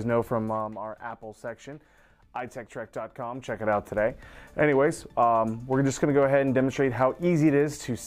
know from um, our Apple section itechtrek.com. Check it out today. Anyways, um, we're just going to go ahead and demonstrate how easy it is to